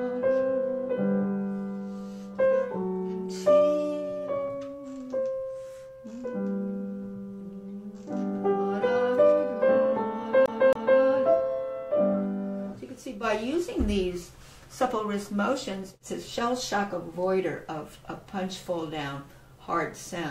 As you can see, by using these supple wrist motions, it's a shell shock avoider of a punch fall down hard sound